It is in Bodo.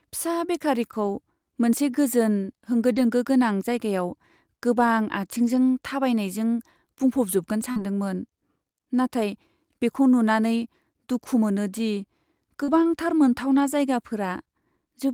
फिसा बेकारीखौ मोनसे गोजोन, होंगो दोंगो गोनां जायगायाव गोबां आथिंजों थाबायनायजों बुंफबजोबगोन सानदोंमोन, नाथाय बेखौ नुनानै दुखु मोनोदि गोबांथार मोनथावना जायगाफोरा